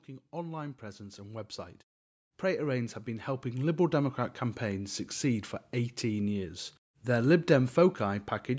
looking online presence and website. Prater have been helping Liberal Democrat campaigns succeed for 18 years. Their Lib Dem Foci package